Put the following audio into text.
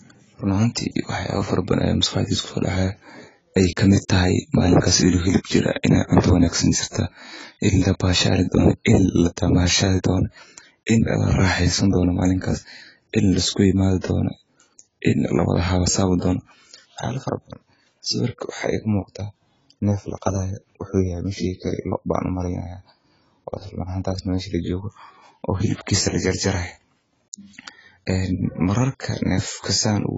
Run ahaantii ay wax yaabo farban ay musqayadii isku soo dhacaya ay ka mid tahay maalin kaas inuu hilib jira in ay cuntoon u wanagsan jirta, in la baa shaali doona, in la damashado doona, in agab raaxiisan doono maalin kaas, in iskuyi maada doona, in lagalawada habo-saabu doona. Waxyaabo farban. Sawirkan waxa ay muuqata, neef la qalaayo wuxuu yahay masiikarii loo baahan maraynaya oo isla markhaanta aad u sameysan la joogu oo hilibkiisa la jarjaray. Eeen mararka neef ka saan u